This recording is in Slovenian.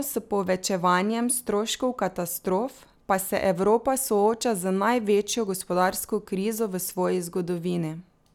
s povečevanjem stroškov katastrof pa se Evropa sooča z največjo gospodarsko krizo v svoji zgodovini.